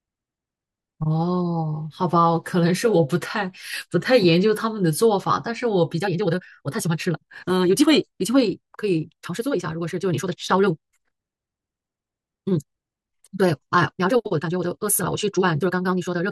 哦，好吧，可能是我不太不太研究他们的做法，但是我比较研究我的，我太喜欢吃了。嗯、呃有机会，有机会可以尝试做一下。如果是就是你说的烧肉，嗯，对，哎，聊着我感觉我都饿死了，我去煮碗就是刚刚你说的热